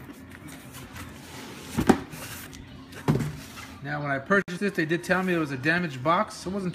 Now when I purchased this, they did tell me it was a damaged box. I wasn't